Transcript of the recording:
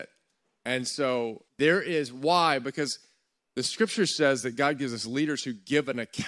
And so there is why because the scripture says that God gives us leaders who give an account